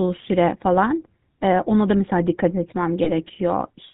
süre falan. Ee, ona da mesela dikkat etmem gerekiyor. İşte